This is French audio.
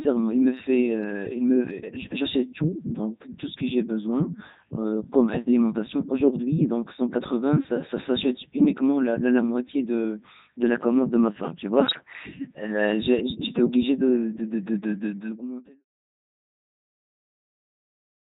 sincèrement, il me fait, euh, il me, j- j'achète tout, donc tout ce que j'ai besoin euh, comme alimentation. Aujourd'hui, donc 180, ça, ça s'achète uniquement la, la, la moitié de, de la commande de ma femme, tu vois. Euh, j'ai- j'étais obligé de, de, de, de, de- de- d'augmenter le panier à 250 dollars à peu près.